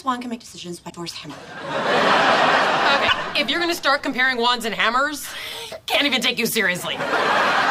wand can make decisions, why Thor's hammer? okay, if you're gonna start comparing wands and hammers, can't even take you seriously.